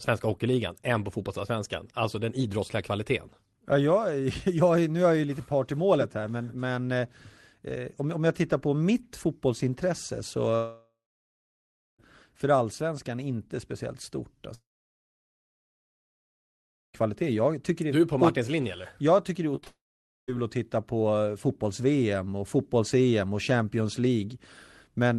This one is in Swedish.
Svenska Hockeyligan än på Fotbollsallsvenskan alltså den idrottsliga kvaliteten? Ja, jag, jag, nu är jag ju lite part i målet här, men, men eh, eh, om, om jag tittar på mitt fotbollsintresse så, för allsvenskan inte speciellt stort. Alltså kvalitet. Jag tycker det, du är på Martins linje eller? Jag tycker det är kul att titta på fotbolls-VM och fotbolls-EM och Champions League. Men,